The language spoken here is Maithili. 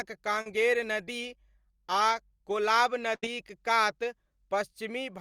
काँगेर नदी आ कोलाब नदीक कात पश्चिमी